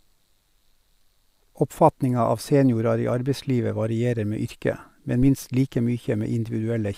Oppfatninga av seniorar i arbeidslivet varierer med yrke, men minst like mykje med individuelle